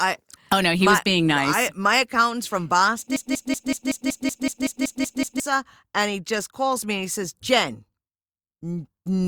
I Oh no, he my, was being nice. I, my accountant's from Boston. professor, and he just calls me and he says, "Jenn, n-